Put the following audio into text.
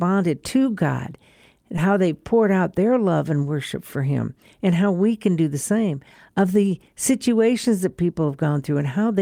responded to God, and how they poured out their love and worship for Him, and how we can do the same, of the situations that people have gone through and how